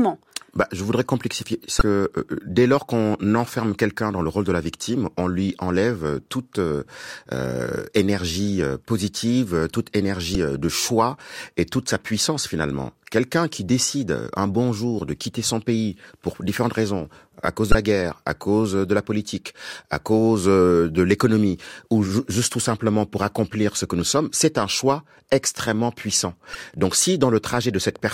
bah, je voudrais complexifier ça que euh, dès lors qu'on enferme quelqu'un dans le rôle de la victime, on lui enlève euh, euh, toute énergie positive, toute énergie de choix et toute sa puissance finalement. Quelqu'un qui décide un bon jour de quitter son pays pour différentes raisons, à cause de la guerre, à cause de la politique, à cause de l'économie, ou juste tout simplement pour accomplir ce que nous sommes, c'est un choix extrêmement puissant. Donc si dans le trajet de cette